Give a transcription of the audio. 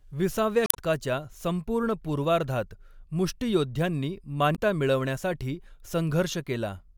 विसाव्या शतकाच्या संपूर्ण पूर्वार्धात, मुष्टीयोद्ध्यांनी मान्यता मिळवण्यासाठी संघर्ष केला.